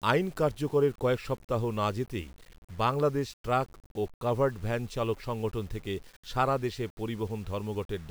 আইন কার্যকরের কয়েক সপ্তাহ না যেতেই বাংলাদেশ ট্রাক ও কাভার্ড ভ্যান চালক সংঘঠন থেকে সারা দেশে পরিবহণ ধর্মঘটের